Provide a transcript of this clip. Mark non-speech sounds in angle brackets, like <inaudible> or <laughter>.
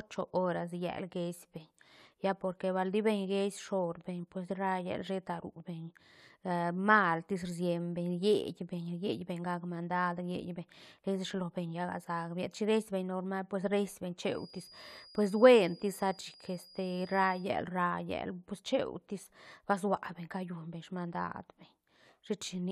ocho horas yél gees beñ lla porque bal di beñ geeís shor beñ pues ra yél sheta ru beñ <hesitation> mal tis rcien beñ rieí beñ rieí beñ gac mandad rieí beñ laisa shilo beñ lla gasa beñ llet shin rees beñ normal pues rees beñ cheutis pues buen ti sa chic este ra yél ra yél pues cheu tis ba sua beñ callun beñ shamdad beñ shet shi